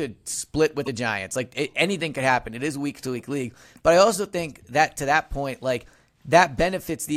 could split with the Giants. Like it, anything could happen. It is week to week league. But I also think that to that point, like that benefits the